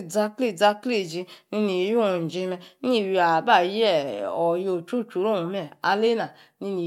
izakli izaklei iji neini yung iji me nii iwia aba yoor oya a chru chruong me aleina nei ni